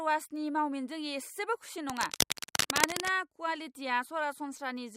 कारवाशनि मावमिनजों एसेबो खुसि नङा, मानोना क्वालिटिया सरासनस्रानि